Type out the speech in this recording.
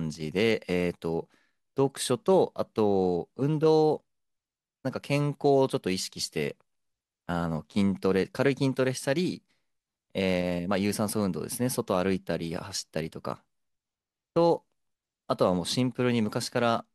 じで、えっと、読書と、あと、運動、なんか健康をちょっと意識して、あの、筋トレ、軽い筋トレしたり、えーまあ、有酸素運動ですね。外歩いたり、走ったりとか。あとはもうシンプルに昔から